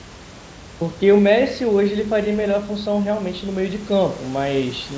Porque o Messi hoje ele faria melhor função realmente no meio de campo, mas